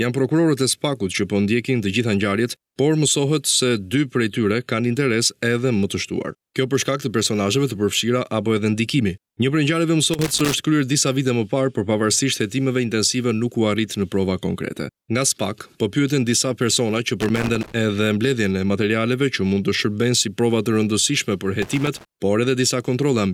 Jan prokurorët e Spakut që po ndjekin të gjitha ngjarjet, por mësohet se dy prej tyre kanë interes edhe më të shtuar. Kjo për shkak të personazheve të përfshira apo edhe ndikimi, Një prej më mësohet se është kryer disa vite më parë, por pavarësisht hetimeve intensive nuk u arrit në prova konkrete. Nga SPAK, po pyeten disa persona që përmenden edhe mbledhjen e materialeve që mund të shërbejnë si prova të rëndësishme për hetimet, por edhe disa kontrole